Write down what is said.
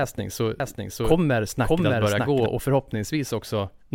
så kommer snacket att börja gå och förhoppningsvis också